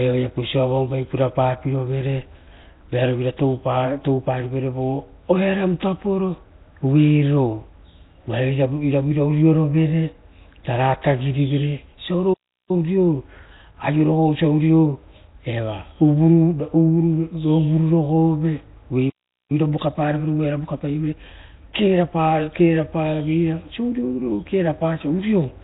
oa'ava veapauso oamavu vai purapapiro vere, vearovira touparivere vo o earovutaporo oiro, uvare iravu aio rogosa urou, uvururogo ve uva revina vauapari kearaparavera. kearapavera oisio urorogoa, iu kerapasa oso